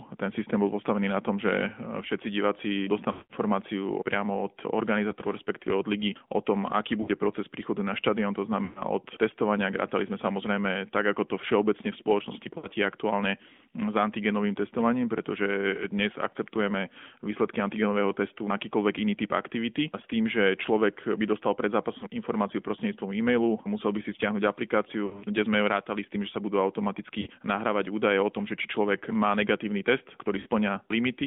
Ten systém bol postavený na tom, že e, všetci diváci dostanú informáciu priamo od organizátorov, respektíve od ligy o tom, aký proces príchodu na štadión, to znamená od testovania. Grátali sme samozrejme tak, ako to všeobecne v spoločnosti platí aktuálne s antigenovým testovaním, pretože dnes akceptujeme výsledky antigenového testu na akýkoľvek iný typ aktivity a s tým, že človek by dostal pred zápasom informáciu prostredníctvom e-mailu, musel by si stiahnuť aplikáciu, kde sme ju rátali s tým, že sa budú automaticky nahrávať údaje o tom, že či človek má negatívny test, ktorý splňa limity,